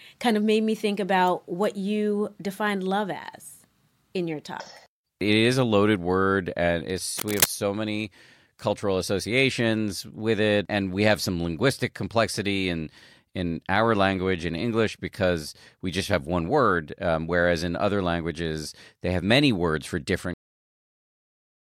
kind of made me think about what you define love as in your talk. It is a loaded word and it's we have so many cultural associations with it, and we have some linguistic complexity in in our language in English because we just have one word, um, whereas in other languages they have many words for different